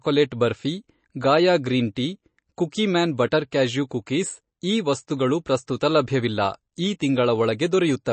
Chocolate barfi, Gaia green tea, Cookieman butter cashew cookies, ಈ ವಸ್ತುಗಳು ಪ್ರಸ್ತುತ ಲಭ್ಯವಿಲ್ಲ, ಈ ತಿಂಗಳ ಒಳಗೆ ದೊರೆಯುತ್ತವೆ.